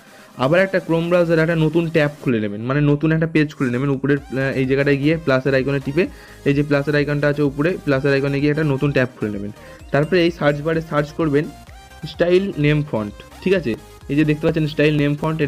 আবার একটা Chrome browser একটা নতুন ট্যাপ খুলে নেবেন মানে নতুন একটা পেজ খুলে নেবেন উপরের এই জায়গাটায় গিয়ে প্লাসের আইকনে টিপে এই যে প্লাসের আইকনটা আছে উপরে প্লাসের আইকনে গিয়ে একটা নতুন ট্যাপ খুলে নেবেন তারপরে এই সার্চ বারে সার্চ করবেন স্টাইল নেম ফন্ট ঠিক আছে এই যে দেখতে পাচ্ছেন স্টাইল নেম ফন্ট